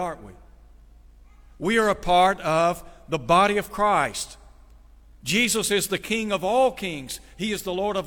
aren't we? We are a part of the body of Christ. Jesus is the King of all kings, He is the Lord of